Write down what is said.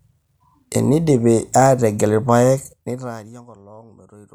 eneidipi aategel ipaek neitaari enkolong metoito